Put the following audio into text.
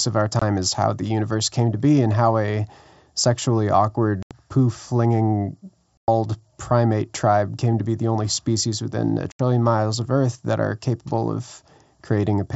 of our time is how the universe came to be and how a sexually awkward, poo flinging, bald primate tribe came to be the only species within a trillion miles of Earth that are capable of creating a